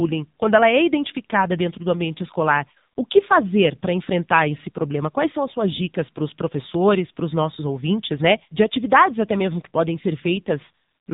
bullying, quando ela é identificada dentro do ambiente escolar, o que fazer para enfrentar esse problema? Quais são as suas dicas para os professores, para os nossos ouvintes, né? De atividades até mesmo que podem ser feitas na